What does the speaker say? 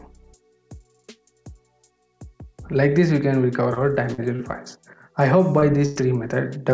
Like this, we can recover our damaged files. I hope by these three methods,